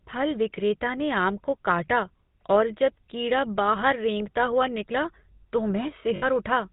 फल विक्रेता ने आम को काटा और जब कीड़ा बाहर रेंगता हुआ निकला तो मैं सिहर उठा।